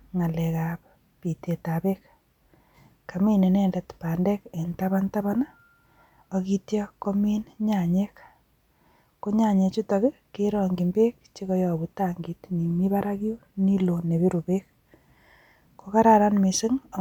nagalek a pitet ab beek, kamin ninendet pandek en tapantapan nii ak ityo komii nayanyik ko nyanyik chutok keronkin beek chekoyobu tanki nimii batrak yuun ni loo nebiruu beek. ko kararan missing